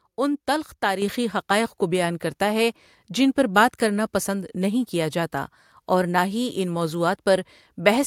ان تلخ تاریخی حقائق کو بیان کرتا ہے جن پہ بات کرنا پسند نہیں کیا جاتا اور نہ ہی ان موضوعات پر بحث